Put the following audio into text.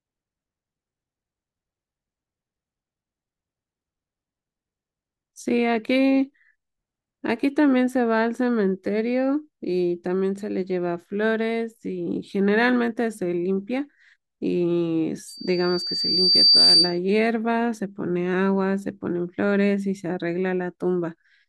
Sí, aquí, aquí también se va al cementerio y también se le lleva flores y generalmente se limpia y s- digamos que se limpia toda la hierba, se pone agua, se ponen flores y se arregla la tumba.